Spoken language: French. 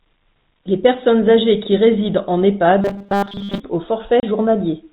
Les personnes âgées qui résident en EHPAD participent au forfait journalier.